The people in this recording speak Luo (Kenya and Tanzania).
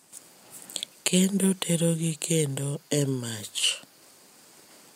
kendo terogi kendo e mach